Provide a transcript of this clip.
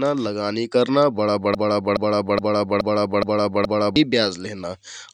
लगानी करना, बडा बडा ब्याज लेहना